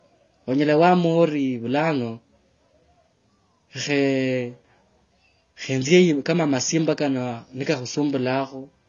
onyea waamua ori vulano. Khe, khonzye kama eyi masimba kano nikakhusumbulakho